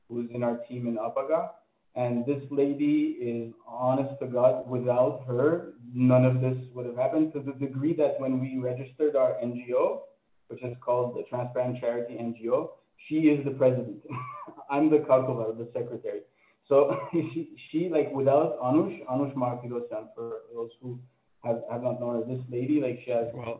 who's in our team in Apaga. And this lady is honest to God, without her, none of this would have happened to the degree that when we registered our NGO, which is called the Transparent Charity NGO, she is the president. I'm the Karkova, the secretary. So she, she like without Anush, Anush Martirosyan, for those who I've, have not known her. This lady, like she has. Well,